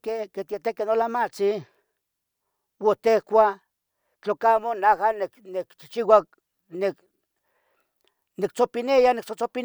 quitietequi nolamatzin uon tecouah. tlocamo najah nic, nicchihchiua ica, nic. nictzopiniya. nictzotzopiniya